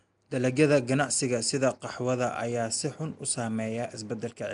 Dalagyada ganacsiga sida qaxwada ayaa si xun u saameeya isbeddelka